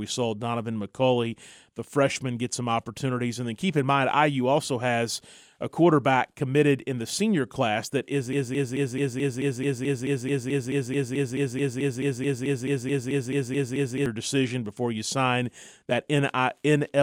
we saw Donaven McCulley, the freshman, get some opportunities. And then keep in mind, IU also has a quarterback committed in the senior class that is your decision before you sign that NLI,